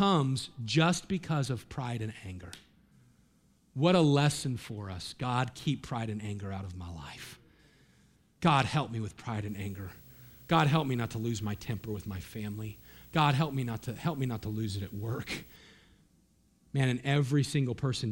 comes just because of pride and anger. What a lesson for us. God, keep pride and anger out of my life. God, help me with pride and anger. God, help me not to lose my temper with my family. God, help me not to help me not to lose it at work. Man, and every single person